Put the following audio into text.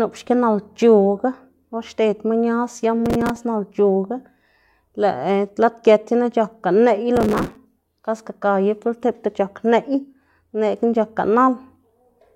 nup xki nalc̲h̲oga or xdedma ñaz siama ñaz nalc̲h̲oga, lëꞌ lad gët i na c̲h̲akga neꞌy lo na, kaska ga gibla tipta c̲h̲ak neꞌy, neꞌgna c̲h̲akga nal.